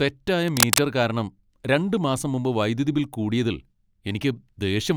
തെറ്റായ മീറ്റർ കാരണം രണ്ട് മാസം മുമ്പ് വൈദ്യുതി ബിൽ കൂടിയതിൽ എനിക്ക് ദേഷ്യം